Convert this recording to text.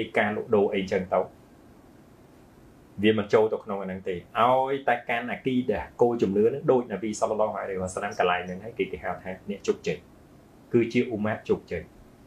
ការលក់ដូរអីចឹងទៅវាមិនចូលទៅក្នុងអាហ្នឹងទេឲ្យតែកាន់អាគីដែលគោលជំនឿនឹងដូចនប៊ីសុលឡោះអាឡៃហ៊ីវ៉ាសាឡាមកន្លែងហ្នឹងហើយគេគេហៅថាអ្នកជោគជ័យគឺជាអ៊ូម៉ាត់ជោគជ័យ